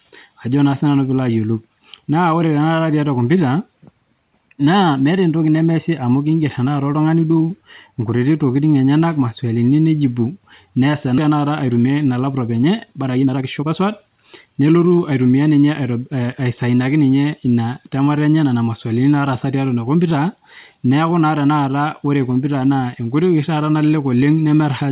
naa ore tenakata tiatua kompuyita naa meeta entoki meesi amu Inger tenakata oltung'ani duo nkutitik tokitin enyana duo maswali neas tenakata aasishore ina laptop enye bora akeyie metaa keisho password nelotu niye aisaidia ninye nena masualini naatasa teina kompuyuta neaku ore taa kompuyuta naa mintoki